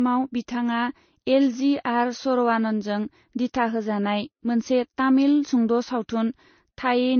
बिथाङा L G R सरवाननजों दिथा होजानाय मोनसे तामिल सुंद' सावथुन 'थाये